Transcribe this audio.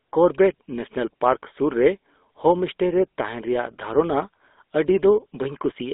Corbett national park ᱥᱩᱨ ᱨᱮ homestay ᱨᱮ ᱛᱟᱦᱮᱱ ᱨᱮᱭᱟᱜ ᱫᱷᱟᱨᱚᱱᱟ ᱟᱹᱰᱤ ᱫᱚ ᱵᱟᱹᱧ ᱠᱩᱥᱤᱭᱟᱜᱼᱟ